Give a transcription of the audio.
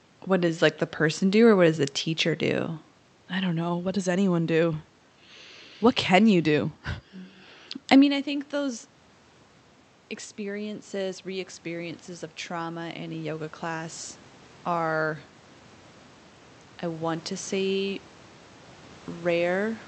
what does like the person do or what does the teacher do i don't know what does anyone do what can you do i mean i think those experiences re-experiences of trauma in a yoga class are i want to say rare